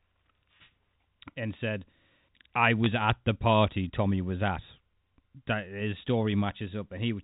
and said, I was at the party Tommy was at. That his story matches up, and he